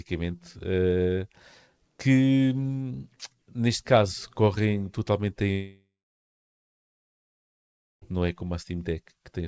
basicamente, uh, que hum, neste caso correm totalmente em, não é como a Steam Deck que tem a